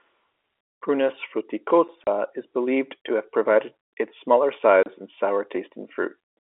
"Prunus fruticosa" is believed to have provided its smaller size and sour tasting fruit.